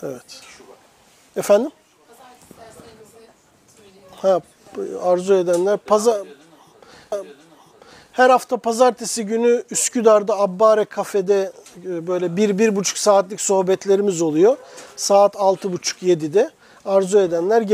evet. Efendim? Ha, arzu edenler pazar her hafta pazartesi günü Üsküdar'da Abbare Kafe'de e, böyle bir, bir buçuk saatlik sohbetlerimiz oluyor. Saat altı buçuk yedide. Arzu edenler